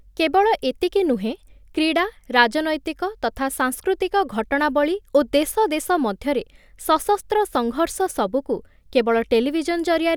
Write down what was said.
କେବଳ ଏତିକି ନୁହେଁ କ୍ରୀଡ଼ା, ରାଜନୈତିକ ତଥା ସାଂସ୍କୃତିକ ଘଟଣାବଳୀ ଓ ଦେଶଦେଶ ମଧ୍ୟରେ ସଶସ୍ତ୍ର ସଂଘର୍ଷ ସବୁକୁ କେବଳ ଟେଲିଭିଜନ ଜରିଆରେ